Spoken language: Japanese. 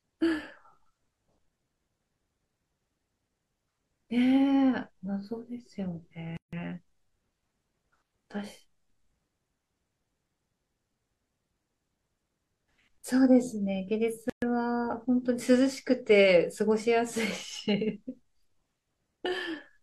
ねえ、謎ですよね。私そうですね。イギリスは本当に涼しくて過ごしやすいし。